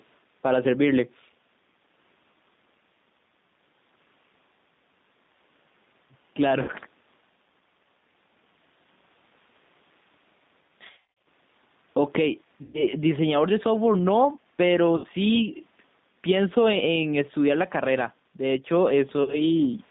para servirle. Claro. Ok, de diseñador de software no, pero sí. Pienso en, en estudiar la carrera. De hecho, estoy